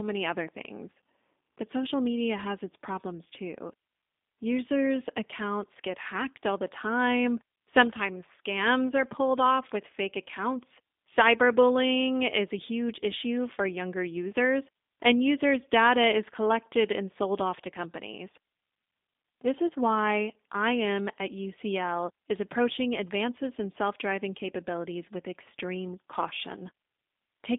many other things. But social media has its problems too. Users' accounts get hacked all the time. Sometimes scams are pulled off with fake accounts. Cyberbullying is a huge issue for younger users, and users' data is collected and sold off to companies. This is why IM at UCL is approaching advances in self driving capabilities with extreme caution,